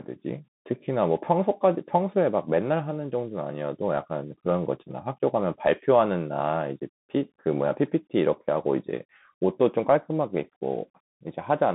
해야 되지? 특히나 뭐 평소까지 평소에 막 맨날 하는 정도는 아니어도 약간 그런 거 있잖아. 학교 가면 발표하는 날 이제 피 그 뭐야 PPT 이렇게 하고 이제 옷도 좀 깔끔하게 입고 이제 하잖아.